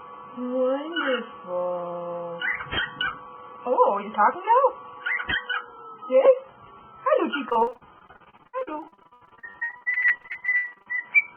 Wonderful. Oh, are you talking now? Yes? Hello, Chiko. Hello.